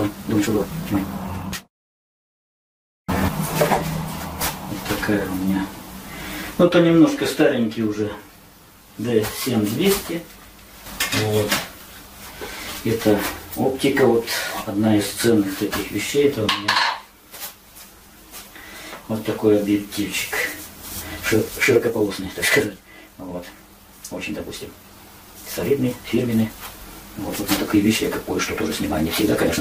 сделаем. Думаю, что такая у меня. Ну, то немножко старенький уже. D7200. Вот. Это оптика, вот одна из ценных таких вещей. Это у меня вот такой объективчик. Широкополосный, так сказать. Вот. Очень, допустим, солидный, фирменный. Вот, вот на такие вещи я кое-что тоже снимаю. Не всегда, конечно,